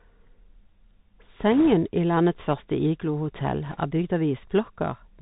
Sengen i landets første igloo-hotell er bygd av isblokker,